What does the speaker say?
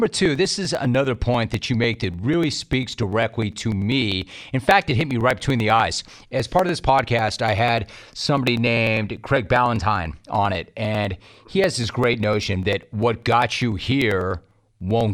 two, this is another point that you make that really speaks directly to me. In fact, it hit me right between the eyes. As part of this podcast, I had somebody named Craig Ballantyne on it, and he has this great notion that what got you here won't